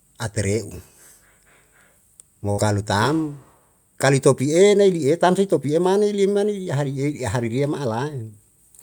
a tere'u, mo kalu tam kali topi e nai di e tam sae topi e mane liem mane i hare i ei a hari iya ma'alae